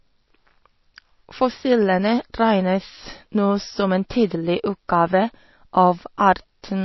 Fossilene regnes nå som en tidlig utgave av arten